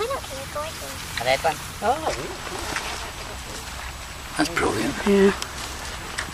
look, you're gorgeous. A red one. Oh, That's brilliant. Yeah.